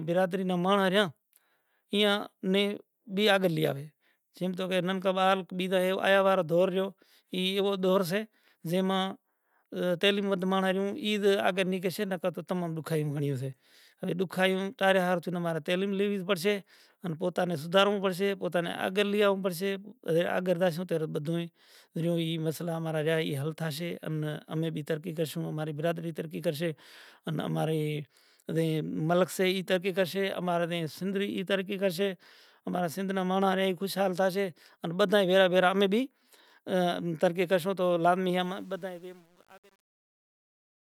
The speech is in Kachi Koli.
امیں زانڑاں تو اماں ماں کجھ زام مانڑاں نو پریشر ہوئیسے جام مانڑاں امیں مجبور کریسیں لاچار کرے سیں جے ناں انوسار تھی امارا پوئیتے وہنوار سے زں امارو دھرم سے اے امارو دھرم طریقے نی اپنایو نتھی ہگتا کئی اینا مثال سے جے نا انوسار تھی امارا ایک راماپیر نو میڑو بھی آوے سے تو اینا حساب تھی دھرم نے حساب تھی اماں نے روکیا زائیں تا کہ میڑا ناں آگر سیڑے کریو زائیسے جام ٹیم سے پنڑ مہینڑو پوری ڈیگھ ہالے زائے ایئاں نو کام پورو نمٹے تا رے اماں نیں موکل مڑی زائے پسے باڑ بچا تیڑے